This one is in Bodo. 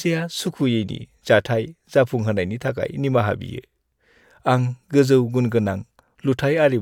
सुखुयैनि जाथाय जाफुंहोनायनि थाखाय निमाहा बियो, आं गोजौ-गुनगोनां लुथायआरिमु